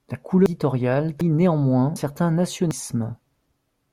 La couleur éditoriale trahit néanmois certain nationalisme.